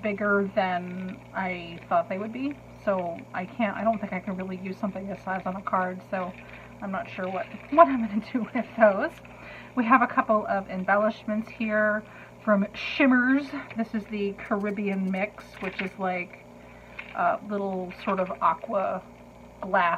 bigger than I thought they would be, so I can't, I don't think I can really use something this size on a card, so I'm not sure what, what I'm going to do with those. We have a couple of embellishments here from Shimmers. This is the Caribbean mix, which is like a little sort of aqua glass